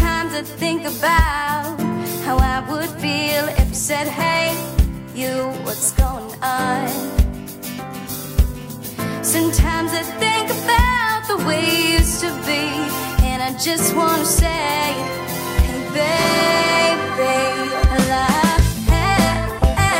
to think about how I would feel if you said, hey, you, what's going on? Sometimes I think about the way it used to be, and I just want to say, hey, baby, I love, hey,